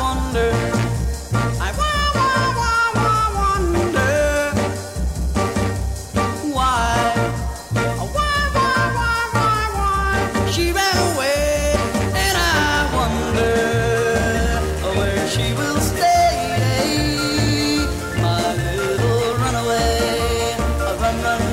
run,